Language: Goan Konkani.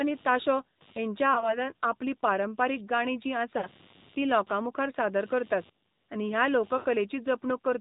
आनी ताशो हेंच्या आपली पारंपरीक गाणी जीं आसा ती लोकां मुखार सादर करतात आनी ह्या लोककलेची जपणूक करतात.